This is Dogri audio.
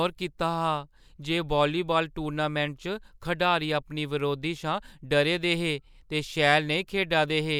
कीता हा जे वालीबाल टूर्नामैंटै च खडारी अपने बरोधी शा डरे दे हे ते शैल नेईं खेढा दे हे।